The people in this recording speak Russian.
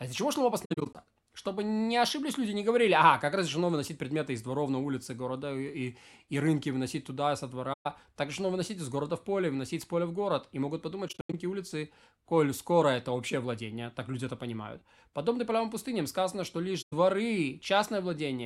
А из-за чего Шлома постановил так? Чтобы не ошиблись люди, не говорили, а, как раз жену выносить предметы из дворов на улице города и, и рынки выносить туда, со двора. Также жену выносить из города в поле, выносить с поля в город. И могут подумать, что рынки улицы, коль скоро это общее владение, так люди это понимают. Подобно полям пустыням сказано, что лишь дворы частное владение,